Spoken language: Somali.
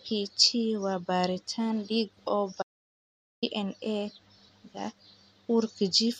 waa baaritaan dhiig oo DNA-ga uurjiifka